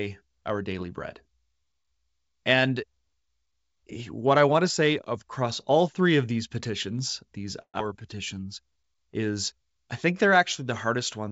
our daily bread. And what I want to say across all three of these petitions, these our petitions, is I think they're actually the hardest ones